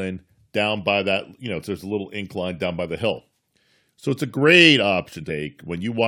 down by that, you know, there's a little incline down by the hill. So it's a great option to take when you want